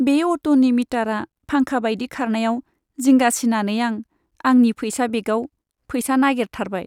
बे अट'नि मिटारआ फांखा बायदि खारनायाव जिंगा सिनानै आं आंनि फैसा बेगआव फैसा नागेरथारबाय।